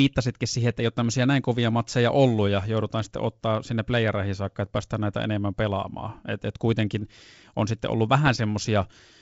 viittasitkin siihen, että ei ole tämmöisiä näin kovia matseja ollut ja joudutaan sitten ottaa sinne playereihin saakka, että päästään näitä enemmän pelaamaan. että et kuitenkin on sitten ollut vähän semmoisia